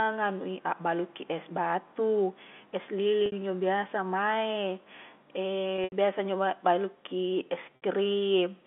nganu i abbalukki es batu, es lilin injo biasa mae, biasa njo mae abbalukki es krim,